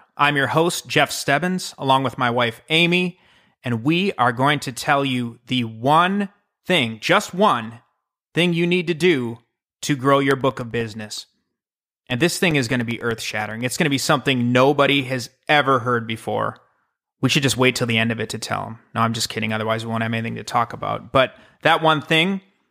I'm your host, Jeff Stebbins, along with my wife, Amy, and we are going to tell you the one thing, just one thing you need to do to grow your book of business. And this thing is going to be earth shattering. It's going to be something nobody has ever heard before. We should just wait till the end of it to tell them. No, I'm just kidding. Otherwise, we won't have anything to talk about. But that one thing